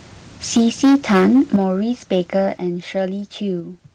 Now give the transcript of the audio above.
C C Tan Maurice Baker and Shirley Chew